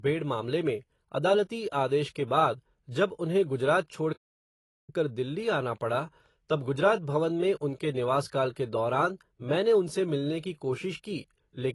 मुठभेड़ मामले में, अदालती आदेश के बाद, जब उन्हें गुजरात छोड़कर दिल्ली आना पड़ा, तब गुजरात भवन में उनके निवास काल के दौरान, मैंने उनसे मिलने की कोशिश की,